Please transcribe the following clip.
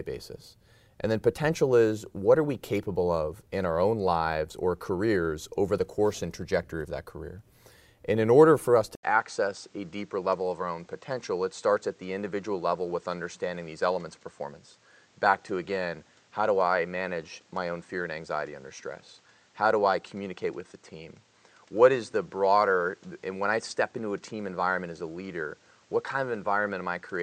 basis. And then potential is what are we capable of in our own lives or careers over the course and trajectory of that career. And in order for us to access a deeper level of our own potential, it starts at the individual level with understanding these elements of performance. Back to again, how do I manage my own fear and anxiety under stress? How do I communicate with the team? What is the broader, and when I step into a team environment as a leader, what kind of environment am I creating